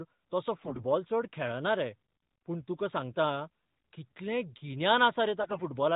तसो फुटबॉल चड खेळना रे, पूण तुका सांगतां, कितलें गिन्यान आसा रे ताका